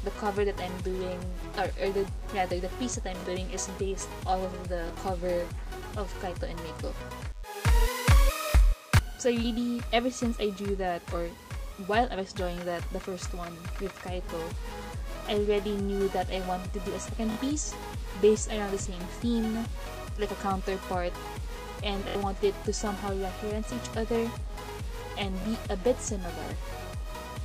the cover that I'm doing, or, or the, rather, the piece that I'm doing is based off of the cover of Kaito and Meiko. So really, ever since I drew that, or while I was drawing that, the first one with Kaito, I already knew that I wanted to do a second piece based around the same theme like a counterpart and I wanted to somehow reference each other and be a bit similar.